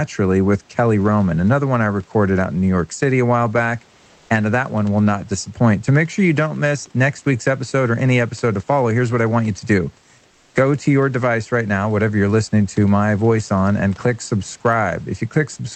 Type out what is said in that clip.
naturally with Kelly Brogan. Another one I recorded out in New York City a while back and that one will not disappoint. To make sure you don't miss next week's episode or any episode to follow, here's what I want you to do go to your device right now, whatever you're listening to my voice on, and click subscribe. If you click